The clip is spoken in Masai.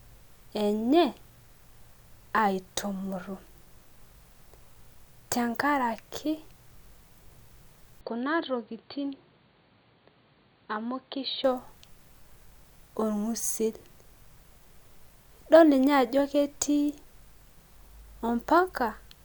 enye aitumuru tenkaraki kuna tokitin amu kisho orngusil idol ninye ajo ketii ambaka